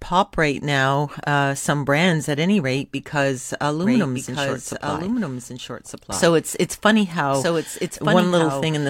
pop right now, uh, some brands at any rate, because aluminum's in short supply. So it's it's funny how one little thing in the